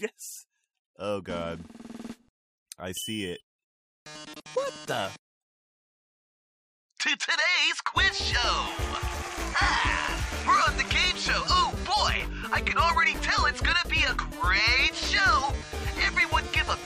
yes. Oh God. I see it. What the? to today's quiz show. Ah, we're on the game show. Oh boy, I can already tell it's gonna be a great show. Everyone give a